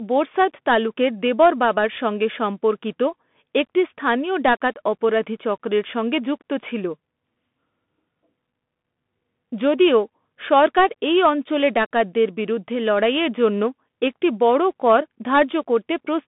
বোরসাদ তালুকের দেবর বাবার সঙ্গে সম্পর্কিত একটি স্থানীয় ডাকাত অপরাধী চক্রের সঙ্গে যুক্ত ছিল, যদিও সরকার এই অঞ্চলে ডাকাতদের বিরুদ্ধে লড়াইয়ের জন্য একটি বড় কর ধার্য করতে প্রস্তুত